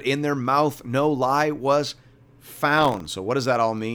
in their mouth no lie was found. So, what does that all mean?